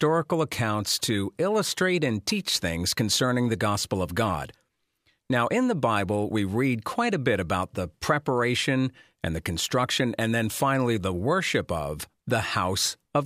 historical accounts to illustrate and teach things concerning the gospel of God. Now, in the Bible, we read quite a bit about the preparation and the construction and then finally the worship of the house of